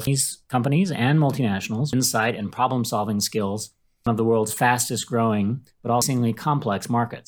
Chinese companies and multinationals, insight and problem solving skills of the world's fastest growing, but also increasingly complex markets.